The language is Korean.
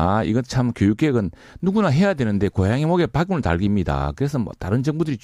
이건 참 교육 개혁은 누구나 해야 되는데 고양이 목에 박구을 달깁니다. 그래서 뭐 다른 정부들이